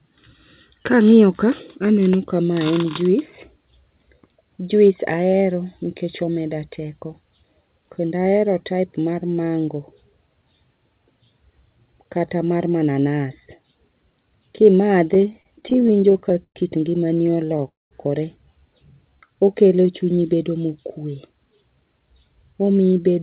Kangiyo ka aneno ka mae en juice. Juice ahero nikech omeda teko kendo ahero type mar mango kata mar mananas. Kimadhe tiwinjo ka kit ngimani olokore. Okelo chunyi bedo mokwe. Omiyi obedo